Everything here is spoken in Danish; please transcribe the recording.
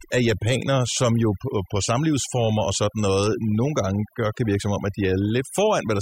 af japanere, som jo på, på samlivsformer og sådan noget, nogle gange gør, kan virke som om, at de er lidt foran, hvad der